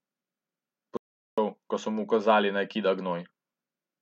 ko so mu ukazali, naj kida gnoj.